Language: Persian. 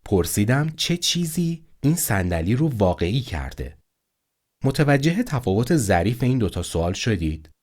پرسیدم چه چیزی این صندلی رو واقعی کرده. متوجه تفاوت ظریف این دوتا سوال شدید.